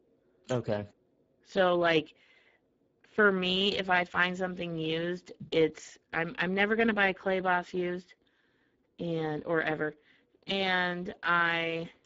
Okay. So like, for me, if I find something used, it's I'm I'm never gonna buy a clay boss used, and or ever, and I.